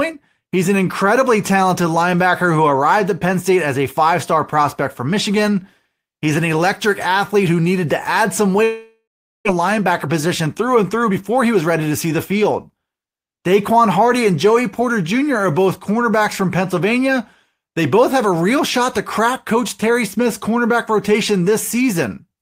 point He's an incredibly talented linebacker who arrived at Penn State as a five star prospect from Michigan. He's an electric athlete who needed to add some weight linebacker position through and through before he was ready to see the field. Daequan Hardy and Joey Porter Jr. are both cornerbacks from Pennsylvania. They both have a real shot to crack Coach Terry Smith's cornerback rotation this season.